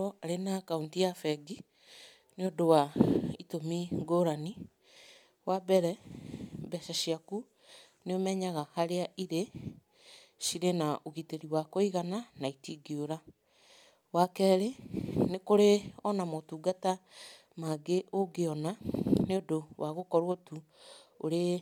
arĩ na akaũnti ya bengi nĩũndũ wa itũmi ngũrani. Wambere mbeca ciaku nĩũmenyaga harĩa ĩrĩ cirĩ na ũgitĩri wa kũigana na itingĩũra. Wakeri, nĩkũrĩ ona motunga mangĩ ũngĩona nĩũndũ wa gũkorwo tu ũrĩ